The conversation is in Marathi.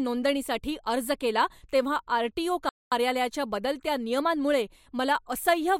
नोंदणीसाठी अर्ज केला तेव्हा आर.टी.ओ. कार्यालयाच्या बदलत्या नियमांमुळे मला असह्य